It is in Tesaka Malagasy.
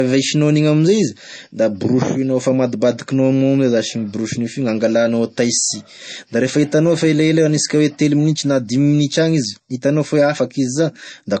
vaisinao an'igny amizay izy, da borosohinao afamadibadikinao amign'ao amizay zase igny borosy nify igny anglalanao taisy, da refa hitanao fa elaela aniasika oe telo minitry na dimy minitry agny izy hitanao fa oe afaky izy zà da